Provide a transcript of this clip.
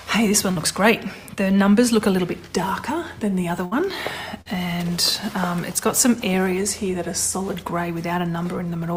Hey, this one looks great. The numbers look a little bit darker than the other one and um, it's got some areas here that are solid grey without a number in them at